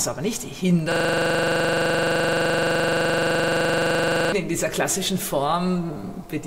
aber nicht hindert, In dieser klassischen Form bedient